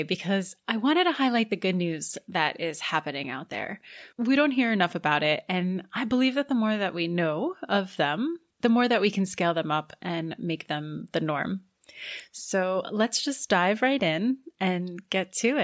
because I wanted to highlight the good news that is happening out there. We don't hear enough about it, and I believe that the more that we know of them, the more that we can scale them up and make them the norm. So let's just dive right in and get to